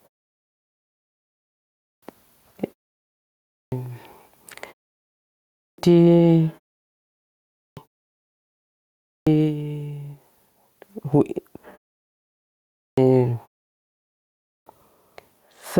pɨti hoe